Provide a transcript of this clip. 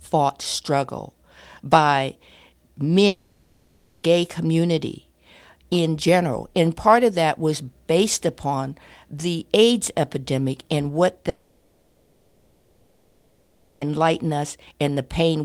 fought struggle by many, gay community in general. And part of that was based upon the AIDS epidemic and what enlighten us, and the pain